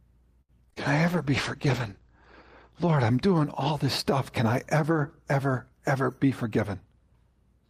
Can I ever be forgiven? Lord, I'm doing all this stuff. Can I ever, ever, ever be forgiven?